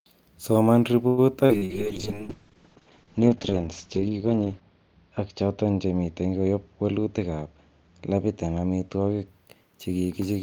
Soman ripot ak ikerchine nutrients chekikonye ak choton chemiten koyob wolutik ab labit en amitwogik che kikichigil.